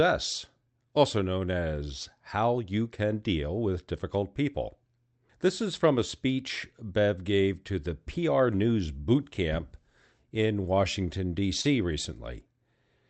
success, also known as How You Can Deal with Difficult People. This is from a speech Bev gave to the PR News Boot Camp in Washington, D.C. recently.